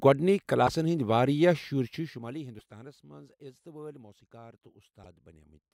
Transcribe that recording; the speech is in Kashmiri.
گۄڈٕنِک کلاسَن ہنٛدۍ واریاہ شُرۍ چھِ شمٲلی ہندوستانَس منٛز عزتہٕ وٲلۍ موسیٖقار تہٕ اُستاد بَنیمٕت۔